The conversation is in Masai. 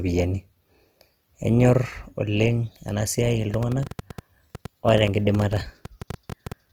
iropiyiani. enyor oleng ena siaai iltunganak oota enkidimata